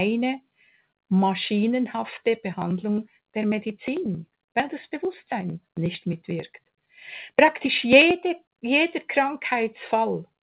reine maschinenhafte Behandlung der Medizin, weil das Bewusstsein nicht mitwirkt. Praktisch jede, jeder Krankheitsfall